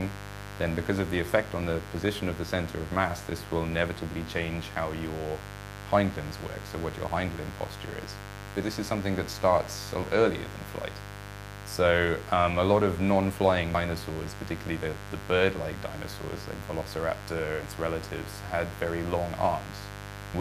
then because of the effect on the position of the center of mass, this will inevitably change how your hind limbs work, so what your hind limb posture is. But this is something that starts a lot earlier than flight. So um, a lot of non-flying dinosaurs, particularly the, the bird-like dinosaurs like Velociraptor and its relatives, had very long arms